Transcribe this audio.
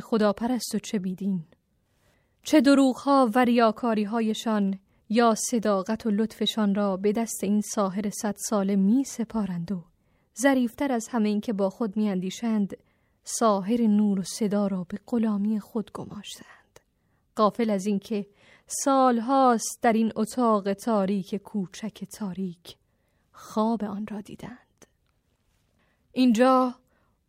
خداپرست و چه بیدین چه دروغها و هایشان یا صداقت و لطفشان را به دست این ساهر صد ساله می سپارند و ظریفتر از همه این که با خود می اندیشند ساهر نور و صدا را به غلامی خود گماشتند قافل از اینکه سالهاست در این اتاق تاریک کوچک تاریک خواب آن را دیدند اینجا